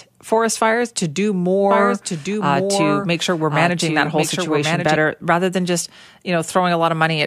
forest fires to do more uh, to make sure we're managing that whole situation better rather than just you know throwing a lot of money at